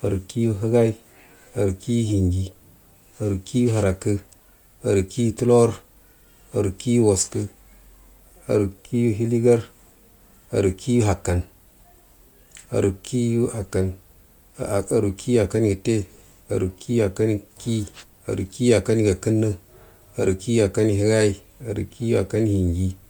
grukigu higai arakiyu hiryi arukiyu harakə arnikiyu tutor arukiyu waskə arukiyu hiligar arukiyu akkar arukiyu akanyu gətte arukiyu akkanyu kii arukiyu akkangu gakənnə arukiyu akkanyu higai arukiyu akkanyu hinji